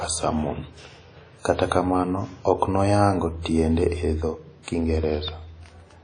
samoan, kata kamano oknoyango tiende e dho kingereza.